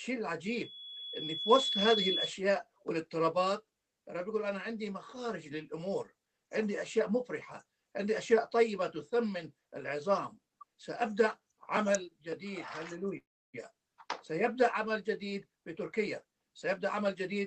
الشيء العجيب ان في وسط هذه الاشياء والاضطرابات الرب يقول انا عندي مخارج للامور عندي اشياء مفرحه عندي اشياء طيبه تثمن العظام سابدا عمل جديد هللويا سيبدا عمل جديد في تركيا سيبدا عمل جديد